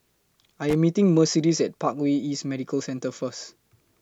I Am meeting Mercedes At Parkway East Medical Centre First